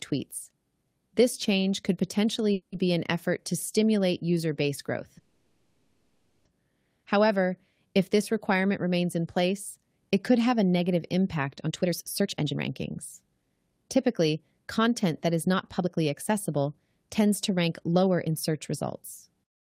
tweets. This change could potentially be an effort to stimulate user base growth. However, if this requirement remains in place, it could have a negative impact on Twitter's search engine rankings. Typically, content that is not publicly accessible tends to rank lower in search results.